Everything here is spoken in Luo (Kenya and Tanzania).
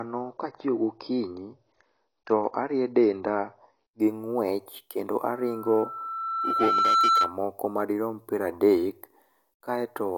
mano kachiew gokinyi to arie denda gi ng'wech kendo aringo kuom dakika moko madirom piero adek kaeto